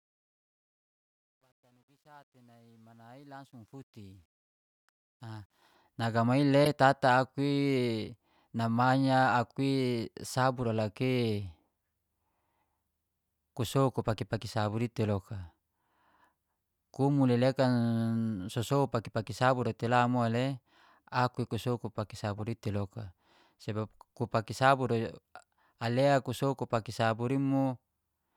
watan nugu isate nai mana i langsung futi. A naga mai ile tata aku i namanya aku i sabur ra loka i kusow ku o pake-pake sabur i tei loka. Kumu le lekan sosow pake-pake sabur ra tela mole, aku ku sow kupaki sabur i tei loka. Sebab ku pake sabur ra ale ku sow, ale ku sow ku pake sabur i mo".